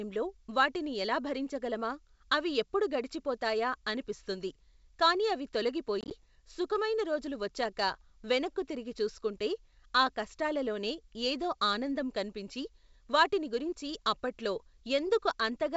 సమయంలో వాటిని ఎలా భరించగలమా, అవి ఎప్పుడు గడిచిపోతాయా అనిపిస్తుంది. కాని అవి తొలగిపోయి సుఖమైన రోజులు వచ్చాక వెనక్కుతిరిగి చూసుకుంటే ఆ కష్టాలలోనే ఏదో ఆనందం కనిపించి, వాటిని గురించి అప్పట్లో, ఎందుకు అంతగా